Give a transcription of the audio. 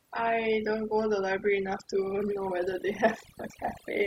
I don't go the library enough to know whether they have a cafe